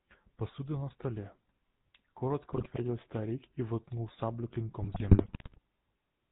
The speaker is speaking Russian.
Посуда на столе, – коротко ответил старик и воткнул саблю клинком в землю.